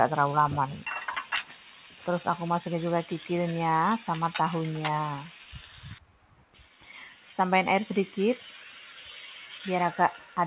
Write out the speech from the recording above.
enggak terlalu lama nih terus aku masukin juga kikilnya sama tahunya tambahin air sedikit biar agak